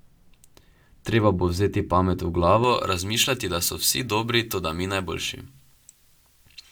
Treba bo vzeti pamet v glavo, razmišljati, da so vsi dobri, toda mi najboljši.